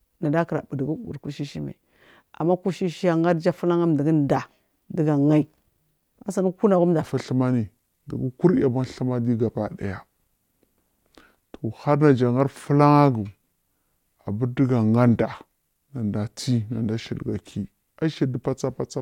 naɗa kura bu vugu kulushimai ama kushishi angarga fulanga mvuguda ɗugu angai asunugu kuna fum mdu futhum amiya kurya ban thum aɗi gabaɗaya tih hharnaza gari fulangu aburɗugu angaaɗa nada tie naɗa ashili gaki